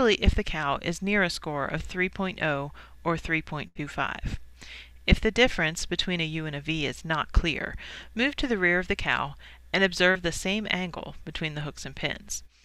if the cow is near a score of 3.0 or 3.25. If the difference between a U and a V is not clear, move to the rear of the cow and observe the same angle between the hooks and pins.